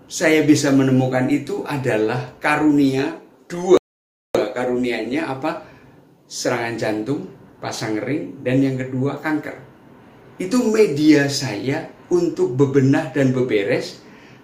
saya bisa menemukan itu adalah karunia dua karunianya apa serangan jantung, pasang ring, dan yang kedua kanker. Itu media saya untuk bebenah dan beberes,